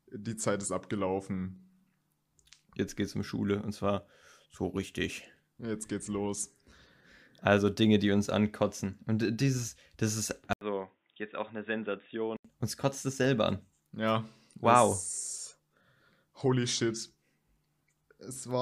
die Zeit ist abgelaufen. Jetzt geht's um Schule und zwar so richtig. Jetzt geht's los. Also Dinge, die uns ankotzen. Und dieses, das ist also jetzt auch eine Sensation. Uns kotzt es selber an. Ja. Wow. Es, holy shit. Es